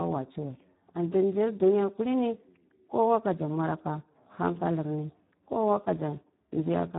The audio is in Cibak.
watsi weh ani nzir duniya kulin ni kowa kaza mwaraba hankal rini kowa kazi si aka